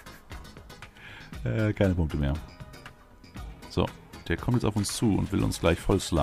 äh, keine Punkte mehr. Der kommt jetzt auf uns zu und will uns gleich voll